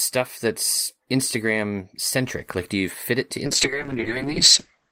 stuff that's Instagram centric? Like, do you fit it to Instagram when you're doing these?